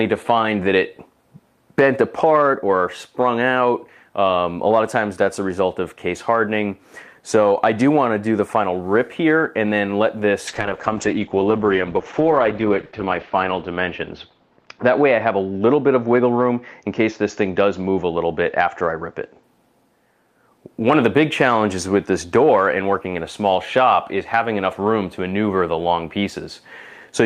to find that it bent apart or sprung out. Um, a lot of times that's a result of case hardening. So I do want to do the final rip here and then let this kind of come to equilibrium before I do it to my final dimensions. That way I have a little bit of wiggle room in case this thing does move a little bit after I rip it. One of the big challenges with this door and working in a small shop is having enough room to maneuver the long pieces. So